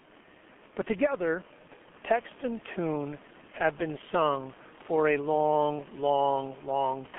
But together, text and tune have been sung for a long, long, long